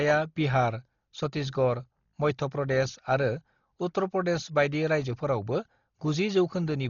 बिहार, छत्तीसगढ़, मध्य प्रदेश आरो उत्तर प्रदेश बाइदि रायजोफोरावबो 90%